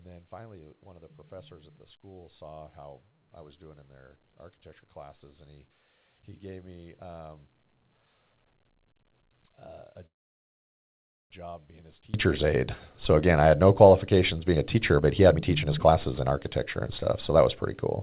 then finally one of the professors at the school saw how I was doing in their architecture classes and he he gave me um, uh, a job being his teacher's aide. So again, I had no qualifications being a teacher, but he had me teaching his classes in architecture and stuff. So that was pretty cool.